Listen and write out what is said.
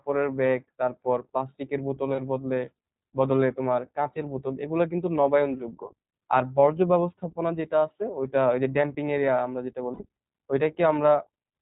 কাপড়ের ব্যাগ তারপর প্লাস্টিকের বোতলের বদলে বদলে তোমার কাঁচের বোতল এগুলো কিন্তু নবায়নযোগ্য আর বর্জ্য ব্যবস্থাপনা যেটা আছে ওইটা ওই যে ড্যাম্পিং এরিয়া আমরা যেটা বলি ওইটাকে আমরা